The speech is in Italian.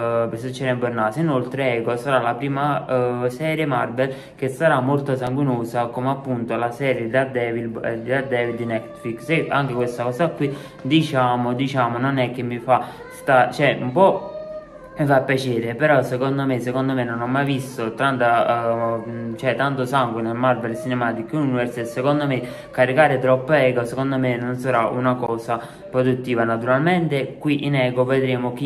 per succedere a Bornase. Inoltre Ego ecco, sarà la prima uh, serie Marvel che sarà molto sanguinosa come appunto la serie Daredevil, eh, Daredevil di Netflix e anche questa cosa qui diciamo, diciamo non è che mi fa sta, cioè un po' Mi fa piacere, però secondo me, secondo me non ho mai visto tanta, uh, cioè, tanto sangue nel Marvel Cinematic Universe e secondo me caricare troppo ego secondo me non sarà una cosa produttiva. Naturalmente qui in ego vedremo